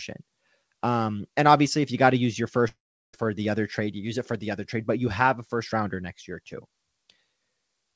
option. Um, and obviously, if you got to use your first for the other trade, you use it for the other trade, but you have a first rounder next year too.